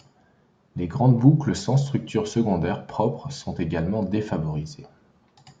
Les grandes boucles sans structure secondaire propre sont également défavorisées.